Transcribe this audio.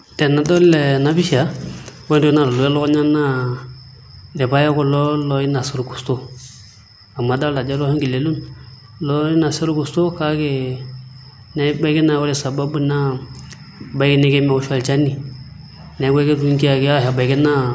Tenadol ena pisha ore entoki naalotu elukunya naa irpaek kulo loinasa orkurto amu adolta ajo etoosho nkilelun loinosa orkurto kake nebaiki naa naa ore sababu naa ebaiki naa kemeosho olchani neeku ketii ebaiki naa